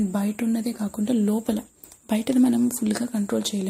బయట ఉన్నదే కాకుండా లోపల బయటది మనం ఫుల్గా కంట్రోల్ చేయలేము